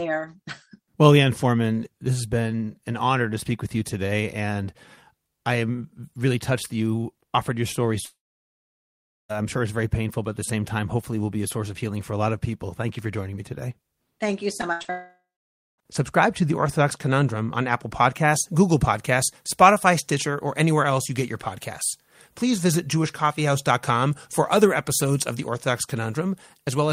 there. Well, Lianne Forman, this has been an honor to speak with you today, and I am really touched that you offered your story so uh, I'm sure it's very painful, but at the same time, hopefully, will be a source of healing for a lot of people. Thank you for joining me today. Thank you so much for Subscribe to The Orthodox Conundrum on Apple Podcasts, Google Podcasts, Spotify, Stitcher, or anywhere else you get your podcasts please visit jewishcoffeehouse.com for other episodes of The Orthodox Conundrum, as well as many